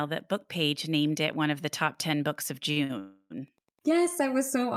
that Bookpage named it one of the top 10 books of June. Yes, I was so